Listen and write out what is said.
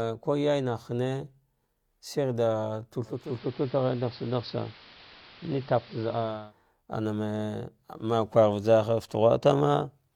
yayaneh hane shir ɗa tuthau tutha ghatsam dathsa ni tabtsa za a aname, mak kwar vajar ha fate ghu;a tame